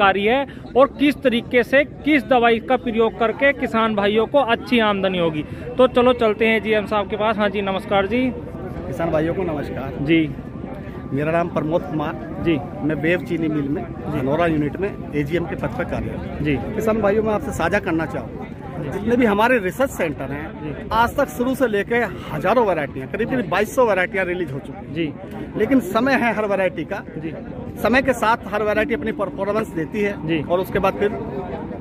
हितकारी है और किस तरीके से किस दवाई का प्रयोग करके किसान भाइयों को अच्छी आमदनी होगी तो चलो चलते हैं एजीएम साहब के पास हाँ जी नमस्कार जी किसान भाइयों को नमस्कार जी मेरा नाम प्रमोद कुमार जी मैं वेव चीनी मिल में नोरा यूनिट में ए के पद पर कार्य जी किसान भाइयों में आपसे साझा करना चाहूँगा जितने भी हमारे रिसर्च सेंटर हैं आज तक शुरू से लेकर हजारों वैरायटियां करीब करीब बाईस सौ वैरायटियाँ रिलीज हो चुकी हैं जी लेकिन समय है हर वैरायटी का जी समय के साथ हर वैरायटी अपनी परफॉर्मेंस देती है जी और उसके बाद फिर